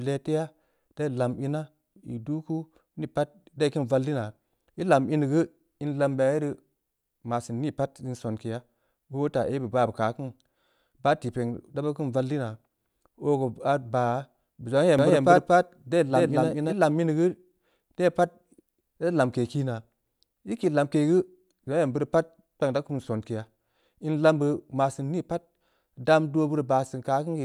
le teyaa, dai lam ina. ii duu kuu, ni pat dai keun valli naa. ii lam in yi guu, in lambe ya ye rii. maa seun nii pat, in sonkeya, beu woo taa aibe baan beh keu aah kin, bah tikpeng da beun keun valli naa. oo ka aah baa yaa, beu zongha ii em beuri pat, dai lam inaa, ii lam ini geu, de pat ii daa lamke kii naa, ii kii lamke ya geu, zongha ii em beuri pat, kpank da kum sonkeya. in lambe maa seun nii pat, dam dooh beurii baa seun keu aah kiin,